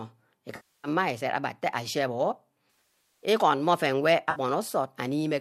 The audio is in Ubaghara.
igam ama your ized, abba atte ashi ebup wor, igon mmeh oven wey abonor nsort animeh